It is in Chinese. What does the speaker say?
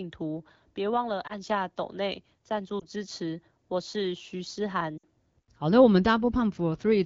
图，别忘了按下抖内赞助支持。我是徐思涵。好的，我们 Double Pump for Three